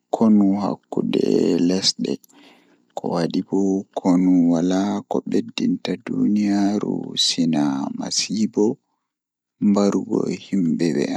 Hakkunde lesde kowadi bo konu wala ko beddinta duniyaaru sinaa masibo, Mbarugo himben be